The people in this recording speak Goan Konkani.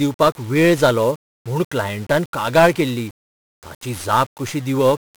दिवपाक वेळ जालो म्हूण क्लायंटान कागाळ केल्ली, ताची जाप कशी दिवप